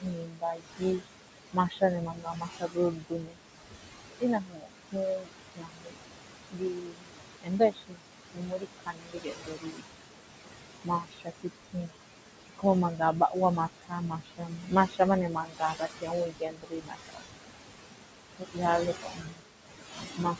lájuíin mbayíí, maxa ne̱ mangaa maxa rudu ne̱. Rí na̱ju̱mu̱ꞌ ikhúúnꞌ, ñajuun endo̱ó exe̱, n uu rí ikhaa ne̱ geꞌdoo rí maxa kuitsúun. Xúꞌkhue̱n máꞌ mangaa mbaꞌwua matha maxa, maxa máꞌ ne̱ mangaa gati awúun iya na̱ka̱a, nduꞌyáálóꞌ xkuaꞌnii,